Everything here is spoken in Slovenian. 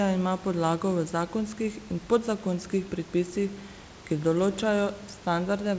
ima podlago v zakonskih in podzakonskih predpisih, ki določajo standarde